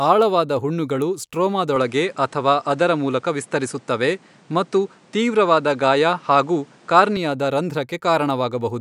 ಆಳವಾದ ಹುಣ್ಣುಗಳು ಸ್ಟ್ರೋಮಾದೊಳಗೆ ಅಥವಾ ಅದರ ಮೂಲಕ ವಿಸ್ತರಿಸುತ್ತವೆ ಮತ್ತು ತೀವ್ರವಾದ ಗಾಯ ಹಾಗೂ ಕಾರ್ನಿಯದ ರಂಧ್ರಕ್ಕೆ ಕಾರಣವಾಗಬಹುದು.